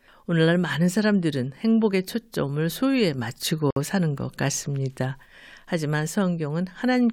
오늘날 많은 사람들은 행복의 초점을 소유에 맞추고 사는 것 같습니다. 하지만 성경은 하나님께